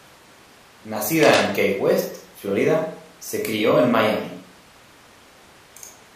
Nacida en Key West, Florida, se crió en Miami.